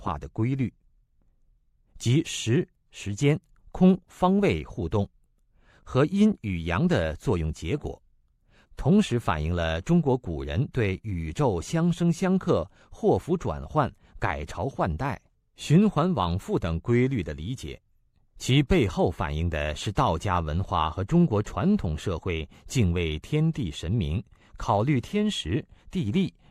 化的规律，及时、时间、空、方位互动，和阴与阳的作用结果。同时反映了中国古人对宇宙相生相克、祸福转换、改朝换代、循环往复等规律的理解，其背后反映的是道家文化和中国传统社会敬畏天地神明、考虑天时地利